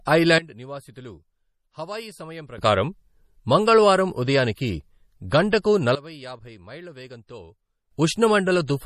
island నివాసితులు Hawaii సమయం ప్రకారం మంగళవారం ఉదయానికి గంటకు నలభై యాభై మైళ్ళ వేగంతో ఉష్ణమండల